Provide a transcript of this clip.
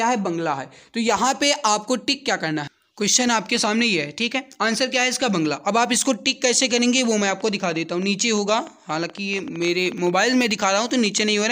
क्या है बंगला है तो यहाँ पर आपको टिक क्या करना है क्वेश्चन आपके सामने ही है ठीक है आंसर क्या है इसका बंगला अब आप इसको टिक कैसे करेंगे वो मैं आपको दिखा देता हूँ नीचे होगा हालांकि ये मेरे मोबाइल में दिखा रहा हूँ तो नीचे नहीं हो रहा